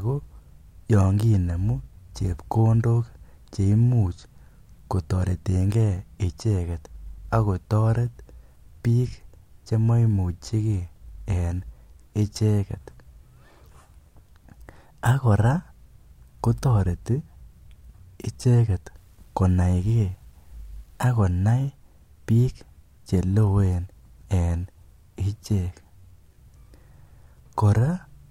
ko yoon kinemu chepkondok cheimuch kotoretenge icheket ak kotoret biik chemoimucheke en icheket, ak kora kotoreti icheket konaike ak konain biik cheloen en ichek, kora